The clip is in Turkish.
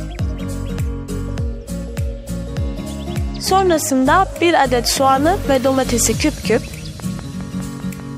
Sonrasında bir adet soğanı ve domatesi küp küp,